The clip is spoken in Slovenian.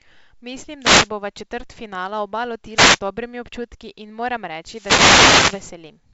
Mislim, da se bova četrtfinala oba lotila z dobrimi občutki in moram reči, da se ga zelo veselim.